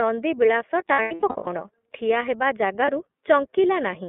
ନନ୍ଦିବିଳାସ ଟାଣିବ କ’ଣ, ଠିଆ ହେବା ଜାଗାରୁ ଚଙ୍କିଲା ନାହିଁ ।